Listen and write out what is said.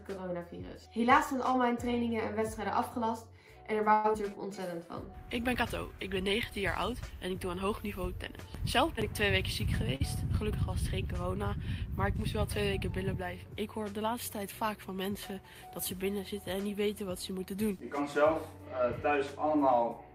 coronavirus. Helaas zijn al mijn trainingen en wedstrijden afgelast en daar bouw ik natuurlijk ontzettend van. Ik ben Kato, ik ben 19 jaar oud en ik doe aan hoog niveau tennis. Zelf ben ik twee weken ziek geweest, gelukkig was het geen corona, maar ik moest wel twee weken binnen blijven. Ik hoor de laatste tijd vaak van mensen dat ze binnen zitten en niet weten wat ze moeten doen. Je kan zelf eh, thuis allemaal